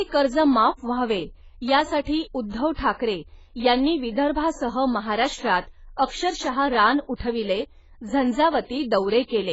कर्ज माफ व्हावे यासाठी उद्धव ठाकरे यांनी विदर्भासह महाराष्ट्रात अक्षरशः रान उठविले, झंझावती दौरे केले.